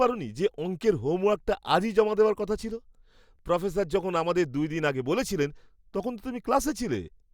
পারোনি যে অঙ্কের হোমওয়ার্কটা আজই জমা দেওয়ার কথা ছিল? প্রফেসর যখন আমাদের দুই দিন আগে বলেছিলেন তখন তো তুমি ক্লাসে ছিলে।